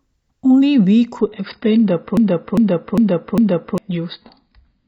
only Wee could explain the projected used